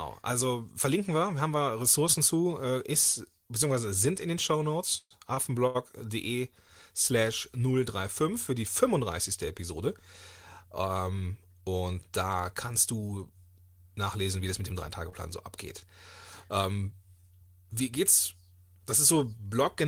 Also verlinken wir, haben wir Ressourcen zu, äh, ist, beziehungsweise sind in den Show Notes affenblog.de slash 035 für die 35. Episode. Ähm, und da kannst du nachlesen, wie das mit dem Drei-Tage-Plan so abgeht. Ähm, wie geht's das ist so Blog,